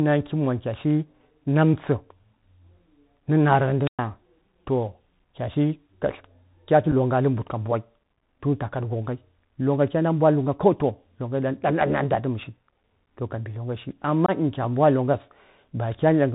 nai nə kitn wan kya tli nə na:r ghəndi gna kya tu longa a ləb mbud ka mbwai doŋ ta kad wuŋ ghai longa kyana mbwa longa toh longa ɗan ɗa ɗan a ndad məshi amma uhn kya mbwa longas ba kyan ɗaŋ kə